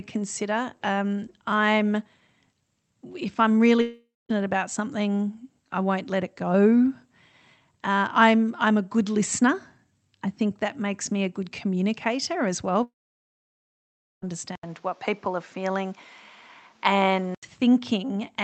reconsider. Um, I'm, if I'm really about something, I won't let it go. Uh, I'm, I'm a good listener. I think that makes me a good communicator as well understand what people are feeling and thinking.